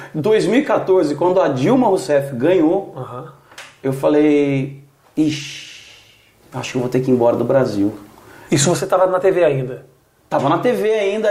2014, quando a Dilma Rousseff ganhou, eu falei, ixi acho que eu vou ter que ir embora do Brasil. Isso você estava na TV ainda? Tava na TV ainda,